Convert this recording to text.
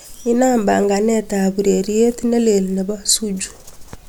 inaam panganet ab ureryet nelel nebo zuchu